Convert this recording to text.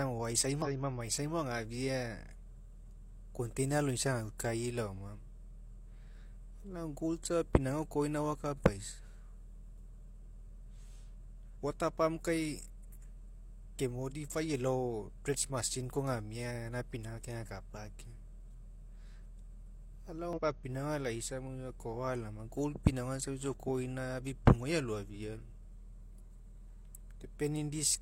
agomaisai mo imamaisaimo agafia corner aloisai agaukai laoma moia. Lau gold safa pinauga oko ioina pauma akapaisa water pump kai ke modify elao tracks machine koa gamia gaina pinauga kegakapa keoma alao kepapinauga laisa koa laoma gold pinauga safa oko ioina afipuguai aloafia laoma ke